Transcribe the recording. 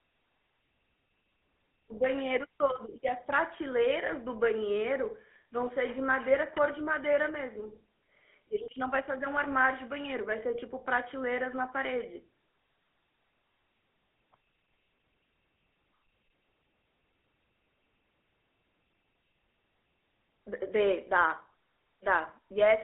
o banheiro todo. E as prateleiras do banheiro vão ser de madeira, cor de madeira mesmo. E a gente não vai fazer um armário de banheiro, vai ser tipo prateleiras na parede. D- Dê, dá, dá. E é essa